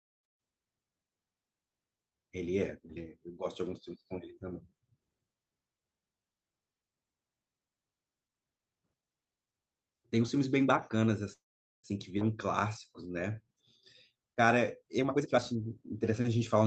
Ele é, ele é. Eu gosto de alguns filmes com ele também. Tem uns filmes bem bacanas, assim, que viraram clássicos, né? Cara, é uma coisa que eu acho interessante a gente falando